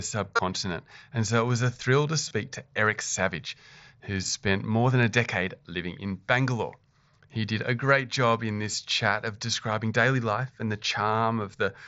subcontinent. And so it was a thrill to speak to Eric Savage, who's spent more than a decade living in Bangalore. He did a great job in this chat of describing daily life and the charm of the